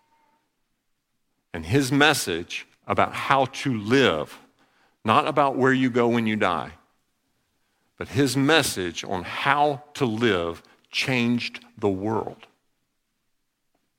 And his message about how to live, not about where you go when you die, but his message on how to live changed the world.